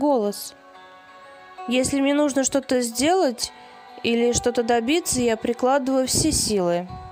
голос – если мне нужно что-то сделать или что-то добиться, я прикладываю все силы.